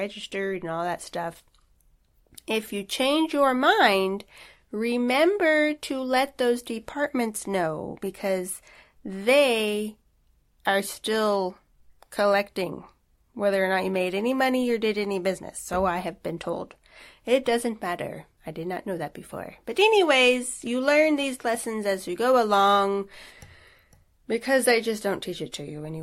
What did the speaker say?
registered and all that stuff, if you change your mind remember to let those departments know because they are still collecting whether or not you made any money or did any business. So I have been told. It doesn't matter. I did not know that before. But, anyways, you learn these lessons as you go along because they just don't teach it to you anywhere